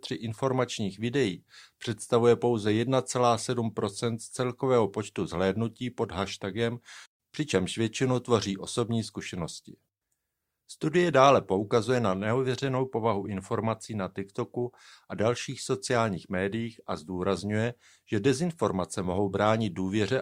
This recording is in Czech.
informačních videí představuje pouze 1,7 z celkového počtu zhlédnutí pod hashtagem, přičemž většinu tvoří osobní zkušenosti. Studie dále poukazuje na neuvěřenou povahu informací na TikToku a dalších sociálních médiích a zdůrazňuje, že dezinformace mohou bránit důvěře